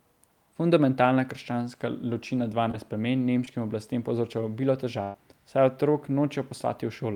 Fundamentalna krščanska ločina Dvanajst plemen nemškim oblastem povzroča obilo težav, saj otrok nočejo poslati v šolo.